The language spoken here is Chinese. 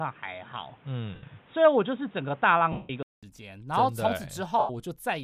像还好，嗯。所以，我就是整个大浪一个时间。然后从此之后，我就再也